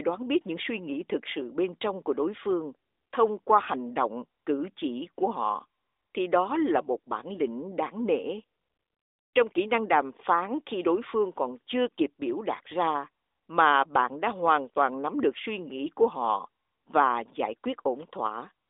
đoán biết những suy nghĩ thực sự bên trong của đối phương thông qua hành động cử chỉ của họ thì đó là một bản lĩnh đáng nể trong kỹ năng đàm phán khi đối phương còn chưa kịp biểu đạt ra mà bạn đã hoàn toàn nắm được suy nghĩ của họ và giải quyết ổn thỏa